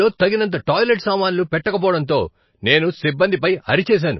తగినంత టాయిలెట్ సామాన్లు పెట్టకపోవడంతో నేను సిబ్బందిపై అరిచేసాను.